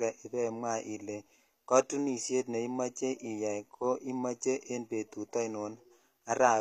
ibemwa Ile kotunishet neimoche iyai ko imoche en betu oinon arawet